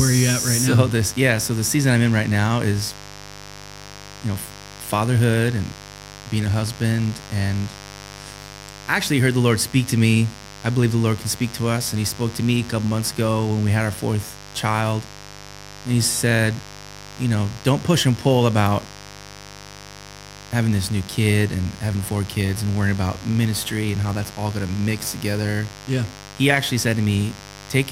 are you at right now? So this, yeah, so the season I'm in right now is, you know, fatherhood and being a husband, and I actually heard the Lord speak to me. I believe the Lord can speak to us, and He spoke to me a couple months ago when we had our fourth child, and He said, you know, don't push and pull about having this new kid and having four kids and worrying about ministry and how that's all going to mix together. Yeah. He actually said to me, take